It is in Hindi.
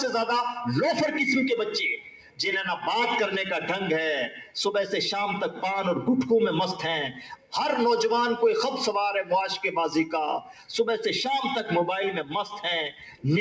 ज्यादा लोफर किस्म के बच्चे जिन्हें ना बात करने का ढंग है सुबह से शाम तक पान और गुटखों में मस्त हैं हर नौजवान कोई खब सवार है मुआश के बाजी का सुबह से शाम तक मोबाइल में मस्त हैं